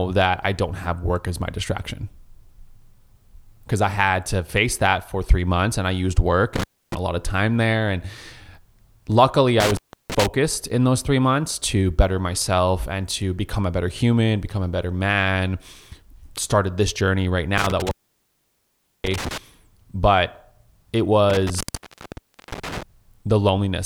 that I don't have work as my distraction? Because I had to face that for three months and I used work a lot of time there. And luckily, focused in those three months to better myself and to become a better human, become a better man. Started this journey right now But it was the loneliness,